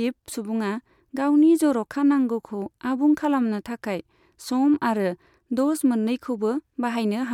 सुबुङा गावनि जर'खा नांगौखौ आबुं खालामनो थाखाय सम आरो द'ज मोननैखौबो बाहायनो